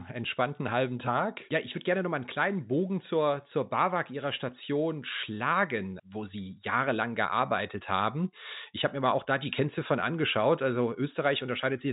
entspannten halben Tag. Ja, ich würde gerne noch mal einen kleinen Bogen zur, zur BAWAG ihrer Station schlagen, wo sie jahrelang gearbeitet haben. Ich habe mir mal auch da die Kennziffern angeschaut. Also Österreich unterscheidet sich